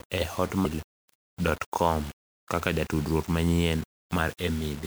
e hotmail dot kom kaka jatudruok manyien mar Emily